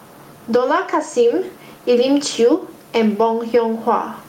Dollah Kassim Elim Chew and Bong Hiong Hwa